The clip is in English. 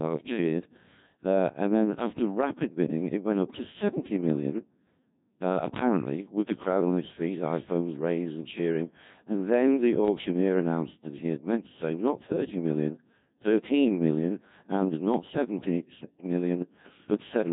half cheered. Yeah. Uh, and then after rapid bidding, it went up to 70 million, uh, apparently, with the crowd on its feet, iPhones raised and cheering. And then the auctioneer announced that he had meant to say not 30 million, 13 million and not 70 million, but 17